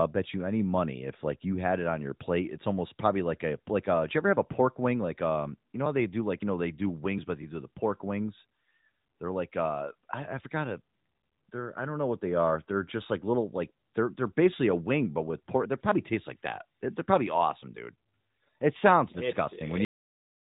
I'll bet you any money if like you had it on your plate, it's almost probably like a like a. Uh, do you ever have a pork wing? Like um, you know how they do like you know they do wings, but these are the pork wings. They're like uh, I, I forgot a. They're I don't know what they are. They're just like little like they're they're basically a wing, but with pork. They probably taste like that. They're, they're probably awesome, dude. It sounds disgusting it's, when it,